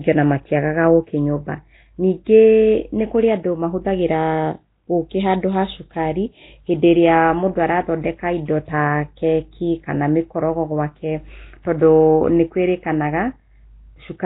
matiagaga ũkĩ nyũmba. Ningĩ nĩ kũrĩ andũ mahũthagĩra ũkĩ handũ ha cukari hĩndĩ ĩrĩa mũndũ arathondeka indo ta keki kana mĩkorogo gwake tondũ nĩkwĩrĩkanaga cukari